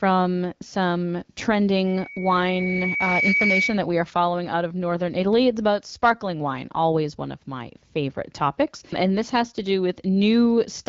from some trending wine uh, information that we are following out of northern Italy. It's about sparkling wine, always one of my favorite topics. And this has to do with new